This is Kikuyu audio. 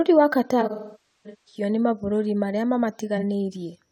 wa Qatar kũria kũrĩhwo nĩ mabũrũri marĩa mamatiganĩirie.